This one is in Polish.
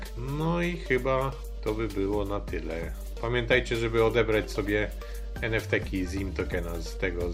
No i chyba to by było na tyle. Pamiętajcie, żeby odebrać sobie NFT-ki z tokena, z tego,